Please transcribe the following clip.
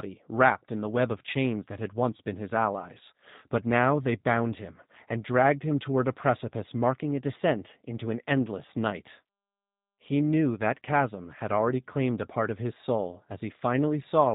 body wrapped in the web of chains that had once been his allies. But now they bound him and dragged him toward a precipice marking a descent into an endless night. He knew that chasm had already claimed a part of his soul as he finally saw